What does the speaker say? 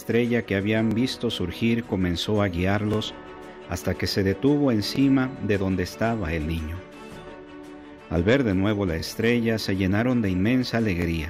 estrella que habían visto surgir comenzó a guiarlos hasta que se detuvo encima de donde estaba el niño. Al ver de nuevo la estrella se llenaron de inmensa alegría.